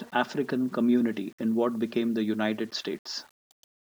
African community in what became the United States.